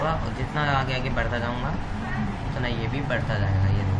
होगा और जितना आगे आगे बढ़ता जाऊँगा तो ना ये भी बढ़ता जाएगा ये देखो